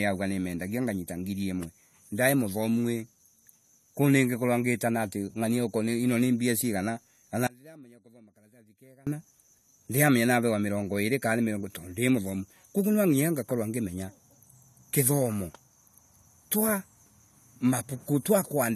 nimendagia nganyita ngiri imu Nde muthomo I, ko ningikorwa ngitana ati ngania uk ino ni siigana Ana ndiravota kuthoma karatathi ke igana ndiramenya narewa mirongo iri kana ni miro tondundi muthomu. Koguo nwanginya ngakorwa ngimenya, kithomo, twa mavuku, twa